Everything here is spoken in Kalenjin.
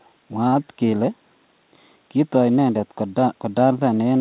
Mwaat kele kitook inendet kodansoni eng